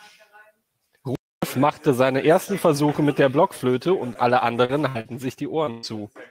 Rudolf macht seine ersten Versuche mit der Blockflöte und alle anderen halten sich die Ohren zu.